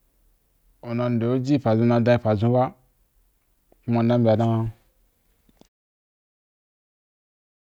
u na nde o ji pazun na dan yi pazun ba kuma nna mbya dan sansan dan